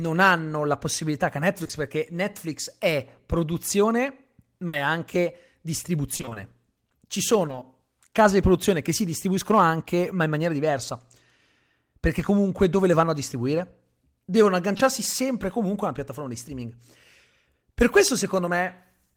non hanno la possibilità che Netflix, perché Netflix è produzione, ma è anche distribuzione. Ci sono case di produzione che si distribuiscono anche, ma in maniera diversa. Perché comunque dove le vanno a distribuire? devono agganciarsi sempre e comunque a una piattaforma di streaming. Per questo, secondo me,